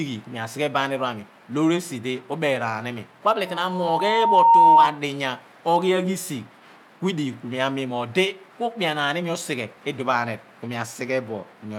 idighi ku mi asighe bo ahnir pho aami loor esi di ubeeraan iimi ku abile ken amoogh eephua otuugha adinya, oghi aghisigh ku idighi ku mi amiin mo odi ku ukpeanaan nimi oseghe idipho ahnir ku mi asighe bo